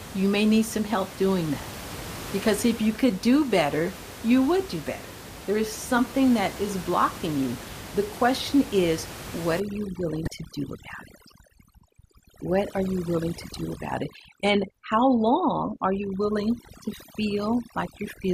you may need some help doing that because if you could do better, you would do better. There is something that is blocking you. The question is, what are you willing to do about it? What are you willing to do about it? And how long are you willing to feel like you're